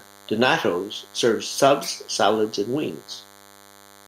Donatos serves subs, salads, and wings.